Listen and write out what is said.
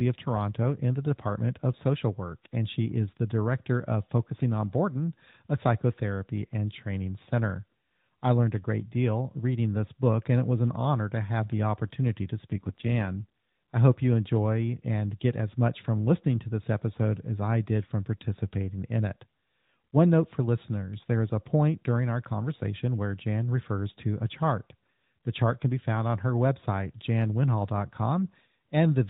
of Toronto in the Department of Social Work, and she is the director of Focusing on Borden, a psychotherapy and training center. I learned a great deal reading this book, and it was an honor to have the opportunity to speak with Jan. I hope you enjoy and get as much from listening to this episode as I did from participating in it. One note for listeners there is a point during our conversation where Jan refers to a chart. The chart can be found on her website, janwinhall.com, and the